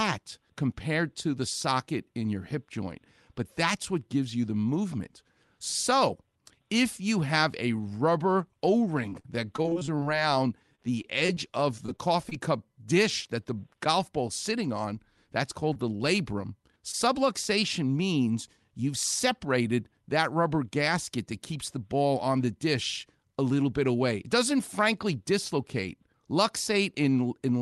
compared to the socket in your hip joint. But that's what gives you the movement. So, if you have a rubber O ring that goes around the edge of the coffee cup dish that the golf ball's sitting on, that's called the labrum. Subluxation means you've separated that rubber gasket that keeps the ball on the dish a little bit away. It doesn't frankly dislocate. Luxate in in